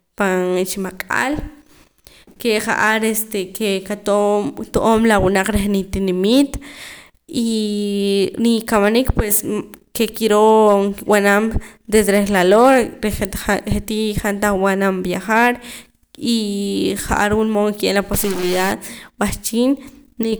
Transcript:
pan iximak'al ke ja'ar este ke qato'oom to'oom la wunaq reh nitinimiit y nikamaniik pues ke kiroo kib'an desde reh laloo' reh je'tii han tan b'anam viajar y ja'ar wulmood nkiye'eem la posibiidad wahchin